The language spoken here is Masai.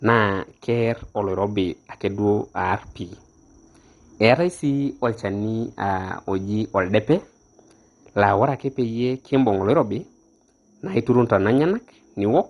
naa keerr oloirobi akeduo aarr pii. Eetai sii olchani aa oji oldepe laa ore ake peyie kiimbung' oloirobi naa aiturru intana eny'enak niok